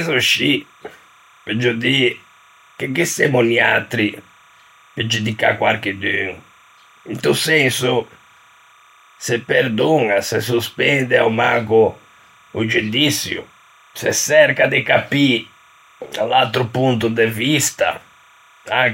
scì, veuggio dî che chi semmo niatri pe giudicâ quarchidun. Inte sto senso, se perdoña, se sospende a-o manco o giudiçio, se çerca de capî l'atro ponto de vista,